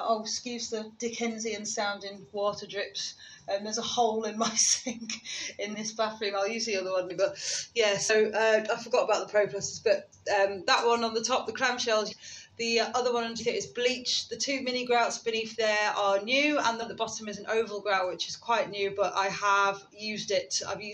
Oh, excuse the Dickensian sounding water drips. Um, there's a hole in my sink in, this bathroom. I'll use the other one but yeah, so uh, I forgot about the Pro Pluses, but um, that one on the top, the clamshells the other one underneath it is bleached. The two mini grouts beneath there are new, and the at the bottom is an oval grout, which is quite new, but I have used it. I've used